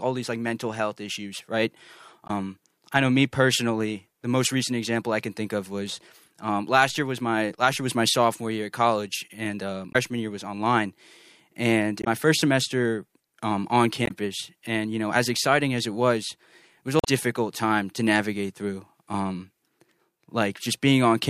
all these like mental health issues, right? Um, I know me personally, the most recent example I can think of was um, last year was my last year was my sophomore year at college, and uh, freshman year was online and my first semester um, on campus. And you know, as exciting as it was, it was difficult time to navigate through. Um, like just being on